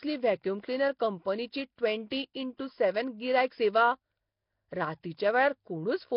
कसली vacuum cleaner कंपनीची twenty into seven गिरायक सेवा! रातीच्या वेळार कोणूच